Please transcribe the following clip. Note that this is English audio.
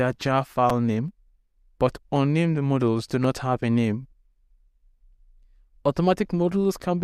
their jar file name, but unnamed modules do not have a name. Automatic modules can be